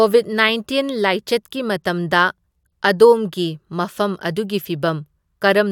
Covid nineteen ꯂꯥꯏꯆꯠꯀꯤ ꯃꯇꯝꯗ ꯑꯗꯣꯝꯒꯤ ꯃꯐꯝ ꯑꯗꯨꯒꯤ ꯐꯤꯚꯝ ꯀꯔꯝꯅ